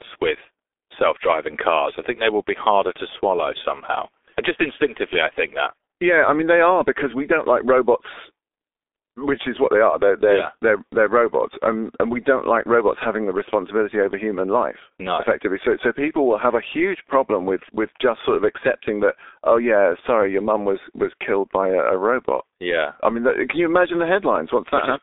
with self driving cars, I think they will be harder to swallow somehow. Just instinctively, I think that. Yeah, I mean, they are because we don't like robots which is what they are. They're they're yeah. they're, they're robots, um, and we don't like robots having the responsibility over human life. No, effectively. So so people will have a huge problem with with just sort of accepting that. Oh yeah, sorry, your mum was was killed by a, a robot. Yeah, I mean, can you imagine the headlines once that which